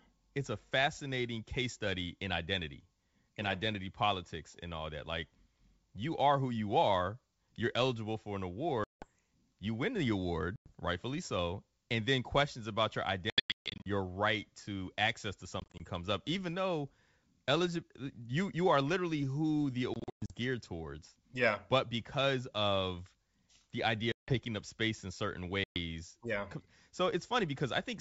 it's a fascinating case study in identity, in identity politics, and all that, like you are who you are. You're eligible for an award. You win the award, rightfully so. And then questions about your identity and your right to access to something comes up, even though eligible you you are literally who the award is geared towards. Yeah. But because of the idea taking up space in certain ways. Yeah. So it's funny because I think